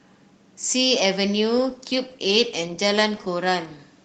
Sea Avenue Cube Eight and Jalan Koran